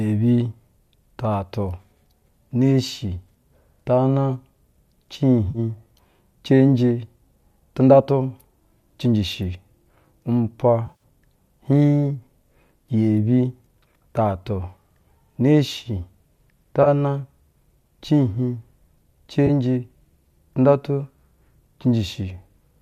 yebi, tatu, neshi, tana, ciihiŋ cenje, tɛŋdatu, cinjishi umpwa- hiiŋ, yebi, tatu, neshi, tana ciihiŋ, cenje, tɛŋdatu, cinjishi,